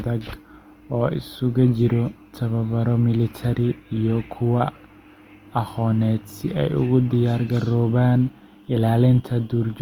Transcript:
adag oo isugu jira tababaro milatari iyo kuwo aqooneed si ay ugu diyaar garoobaan ilaalinta